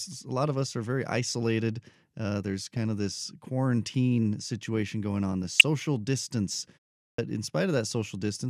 lot of us are very isolated, uh, there's kind of this quarantine situation going on, the social distance. But in spite of that social distance,